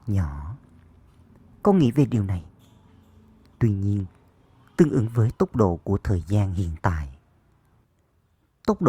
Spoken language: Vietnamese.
nhỏ con nghĩ về điều này tuy nhiên tương ứng với tốc độ của thời gian hiện tại tốc